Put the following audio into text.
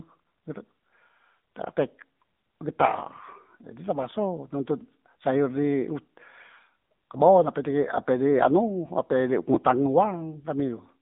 e tu dak atek getah, jadi tepakso nontot sayor di ut kebon ape di ape di anu, ape di ngutang ngan wang kami tu,